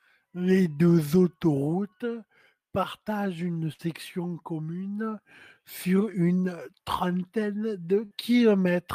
Les deux autoroutes partagent une section commune sur une trentaine de kilomètres.